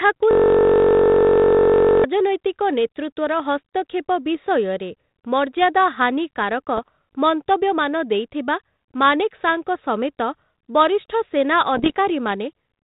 ଏହାକୁ ରାଜନୈତିକ ନେତୃତ୍ୱର ହସ୍ତକ୍ଷେପ ବିଷୟରେ ମର୍ଯ୍ୟାଦାହାନିକାରକ ମନ୍ତବ୍ୟମାନ ଦେଇଥିବା ମାନେକ୍‌ଶାଙ୍କ ସମେତ ବରିଷ୍ଠ ସେନା ଅଧିକାରୀମାନେ